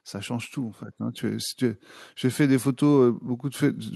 ça change tout en fait. hein. Tu, si tu- j'ai fait des photos, euh, beaucoup de, fait- de